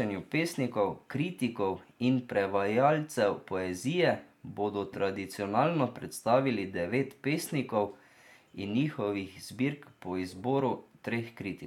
pesnikov, kritikov in prevajalcev poezije bodo tradicionalno predstavili devet pesnikov in njihovih zbirk po izboru treh kritikov.